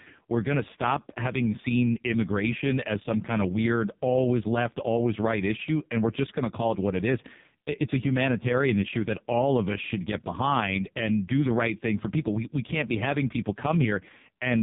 we're going to stop having seen immigration as some kind of weird always left, always right issue and we're just going to call it what it is it's a humanitarian issue that all of us should get behind and do the right thing for people. We, we can't be having people come here and